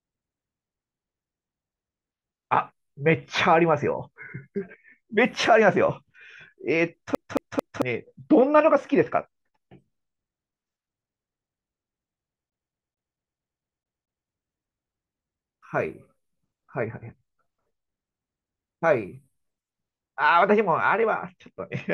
あ、めっちゃありますよ。めっちゃありますよ。えーっとね、どんなのが好きですかはい。はい、はい。はい。ああ私もあれは、ちょっとね、